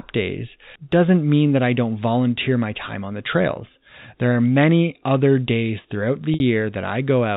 days doesn't mean that I don't volunteer my time on the trails. There are many other days throughout the year that I go